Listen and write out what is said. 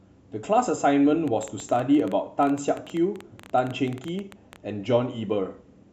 the class assignment was to study about Tan Siak Kew Tan Cheng Kee and John Eber